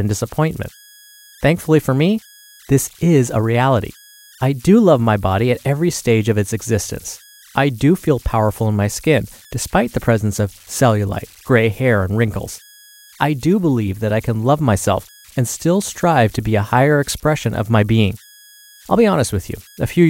and disappointment. Thankfully for me, this is a reality. I do love my body at every stage of its existence. I do feel powerful in my skin, despite the presence of cellulite, gray hair, and wrinkles. I do believe that I can love myself and still strive to be a higher expression of my being. I'll be honest with you, a few